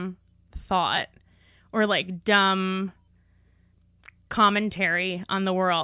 thought or like dumb commentary on the world,